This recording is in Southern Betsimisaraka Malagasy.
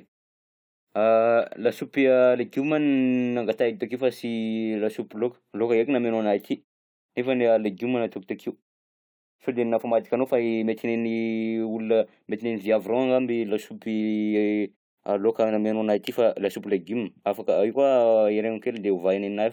e! Lasopy legioma n- nangatahiko takeo fa sy lasopy laoka, laoka ndraika namianao anahy ty nefany a legioma nataoko takeo. Sao de nafamadikanao fa i mety ny an'ny olona mety ny an'ny viavy reo angamba i lasopy a laoka namianao anahy ity fa lasopy legioma afaka io koa aheregno kely de ovay ny anahy